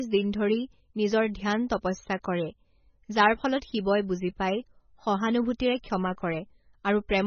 দিনধৰি নিজৰ ধ্যান তপস্যা কৰে, যাৰ ফলত শিৱই বুজি পায়, সহানুভূতিৰে ক্ষমা কৰে আৰু